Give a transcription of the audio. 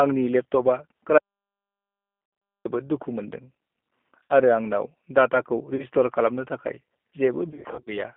आंनि लेपटपआ क्रास जोबोद दुखु मोनदों, आरो आंनाव डाटाखौ रिस्टौर खालामनो थाखाय जेबो बेकआप गैया।